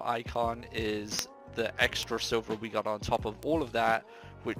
icon is the extra silver we got on top of all of that which